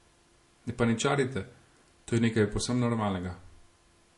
Ne paničarite, to je nekaj povsem normalnega.